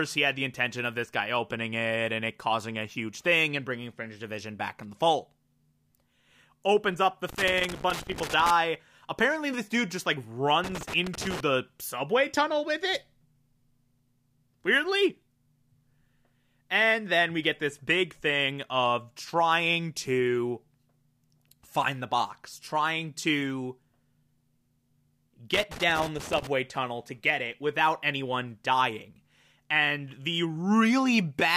he had the intention of this guy opening it and it causing a huge thing and bringing Fringe Division back in the fold. Opens up the thing, a bunch of people die. Apparently, this dude just like runs into the subway tunnel with it. Weirdly. And then we get this big thing of trying to find the box, trying to get down the subway tunnel to get it without anyone dying. And the really